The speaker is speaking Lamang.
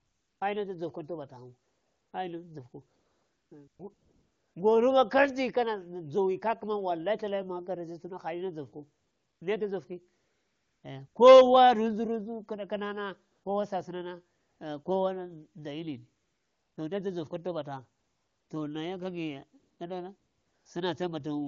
ha ina da dzov ka in toba ta haŋu, ha ina da dzov ka goruba karti kana ŋ dzowi kak kana ma wallahi tallahi maga ka t’ ragistu na ha ina dzovku, ne da dzov ki kowa rədzu rədzu kəɗa ka na na kowa sassəna na na kowa na nda illi mi yi ni. To ne da dzor ka ŋ toba ta haŋi. To naye ka gi kana na səna ta bata